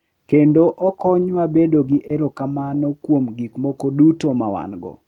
Kendo okonywa bedo gi erokamano kuom gik moko duto ma wan-go.